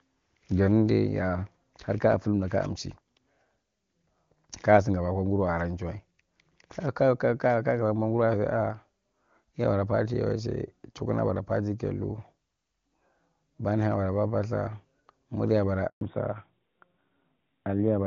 har ka’a filamda ka’a mchey ka a sig aba a ngwa arain chiwae ka’ k aka sig aba ngun ya bara fati chiken a hara fati kellu bana ya bara babasa muriya bara ansa alilusi a